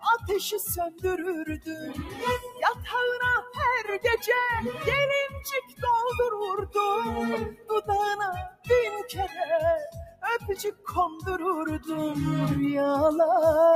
ateşi söndürürdüm Yatağına her gece gelincik doldururdum Dudağına bin kere öpücük kondururdum love.